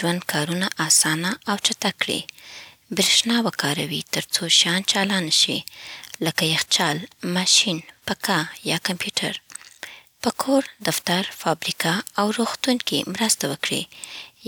ژوند کارونه اسانه او چټک کړي. برېښنا وکاروي ترڅو شیان چالان شي، لکه یخچال، ماشین، پکه یا کمپیوټر. په کور، دفتر، فابریکه او روغتون کې مرسته وکړي.